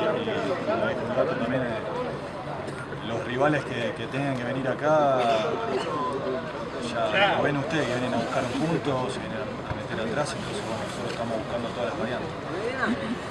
el también los rivales que, que, tengan que venir acá, ya lo ven ustedes, que vienen a buscar un punto, se vienen a meter atrás, entonces bueno, nosotros estamos buscando todas las variantes.